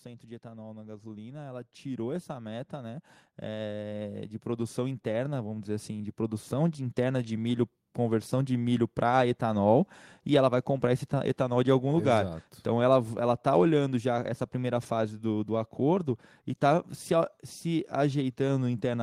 de etanol na gasolina, ela tirou essa meta, né, é, de produção interna, vamos dizer assim, de produção de interna de milho conversão de milho para etanol e ela vai comprar esse etanol de algum lugar. Exato. Então ela ela tá olhando já essa primeira fase do, do acordo e tá se, se ajeitando